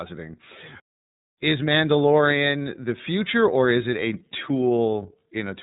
is Mandalorian the future or is it a tool in a